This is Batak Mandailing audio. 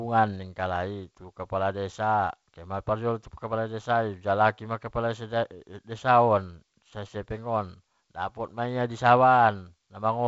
panyabungan ningkalai tu kepela desa, kehema au pajolo tu kepala desa, di jalakan ma kepala desa di desa on, dapot ma ia di sabaon,